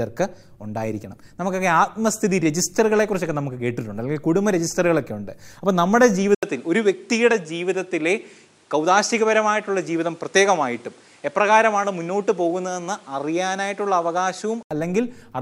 ഉണ്ടായിരിക്കണം നമുക്കൊക്കെ ആത്മസ്ഥിതി രജിസ്റ്ററുകളെക്കുറിച്ചൊക്കെ നമുക്ക് കേട്ടിട്ടുണ്ട് അല്ലെങ്കിൽ കുടുംബ രജിസ്റ്ററുകളൊക്കെ ഉണ്ട് അപ്പോൾ നമ്മുടെ ജീവിതത്തിൽ ഒരു വ്യക്തിയുടെ ജീവിതത്തിലെ കൗതാശികപരമായിട്ടുള്ള ജീവിതം പ്രത്യേകമായിട്ടും എപ്രകാരമാണ് മുന്നോട്ട് പോകുന്നതെന്ന് അറിയാനായിട്ടുള്ള അവകാശവും അല്ലെങ്കിൽ